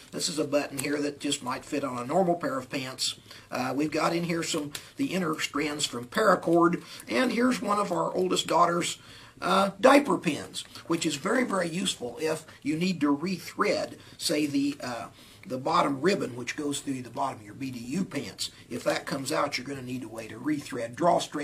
This is a button here that just might fit on a normal pair of pants. Uh, we've got in here some the inner strands from paracord, and here's one of our oldest daughter's uh, diaper pins, which is very, very useful if you need to rethread, say, the uh, the bottom ribbon, which goes through the bottom of your BDU pants, if that comes out, you're going to need a way to rethread drawstrings